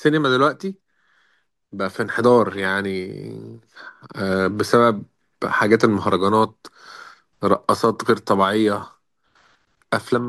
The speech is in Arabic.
السينما دلوقتي بقى في انحدار يعني آه، بسبب حاجات المهرجانات رقصات غير طبيعية افلام